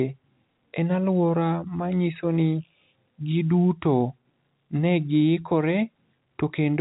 en alwora manyiso ni giduto ne giikore to kendo